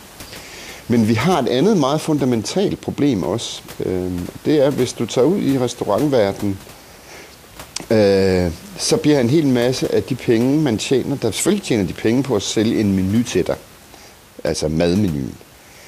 men vi har et andet meget fundamentalt problem også. Øh, det er, hvis du tager ud i restaurantverdenen, øh, så bliver en hel masse af de penge, man tjener, der selvfølgelig tjener de penge på at sælge en menu til dig, altså madmenuen.